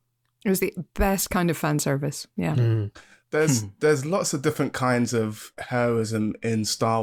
It was the best kind of fan service. Yeah. Mm. There's hmm. there's lots of different kinds of heroism in Star